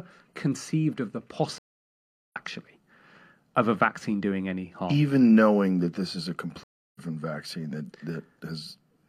conceived of the possibility actually, of a vaccine doing any harm. Even knowing that this is a completely different vaccine that, that has